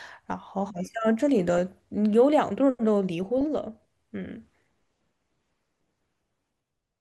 然后好像这里的嗯有两对儿都离婚了，嗯，